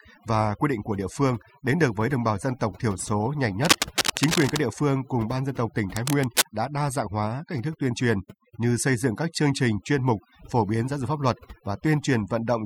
và quy định của địa phương đến được với đồng bào dân tộc thiểu số nhanh nhất, chính quyền các địa phương cùng ban dân tộc tỉnh Thái Nguyên đã đa dạng hóa các hình thức tuyên truyền – như xây dựng các chương trình chuyên mục phổ biến giáo dục pháp luật và tuyên truyền vận động